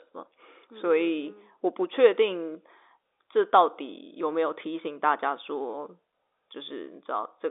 么。所以我不确定这到底有没有提醒大家说，就是你知道这